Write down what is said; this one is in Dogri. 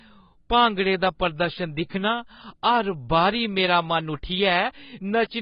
भांगड़े दा प्रदर्शन दिक्खनां, हर बारी मेरा मन उट्ठियै नच्चने